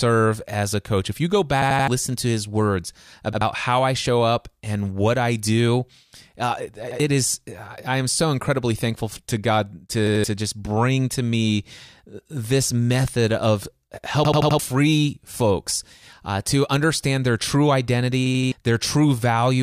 serve as a coach. If you go back and listen to his words about how I show up and what I do, uh, it is I am so incredibly thankful to God to to just bring to me this method of helping free folks uh, to understand their true identity, their true value